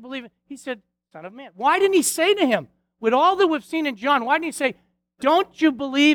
believe He said, Son of man. Why didn't he say to him, with all that we've seen in John, why didn't he say, Don't you believe